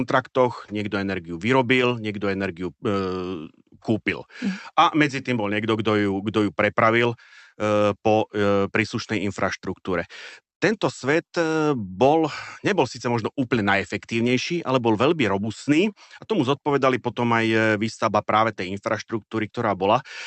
kontraktoch. Niekto energiu vyrobil, niekto energiu e, kúpil. Hm. A medzi tým bol niekto, kto ju, kto ju prepravil e, po e, príslušnej infraštruktúre. Tento svet e, bol, nebol síce možno úplne najefektívnejší, ale bol veľmi robustný a tomu zodpovedali potom aj e, výstavba práve tej infraštruktúry, ktorá bola.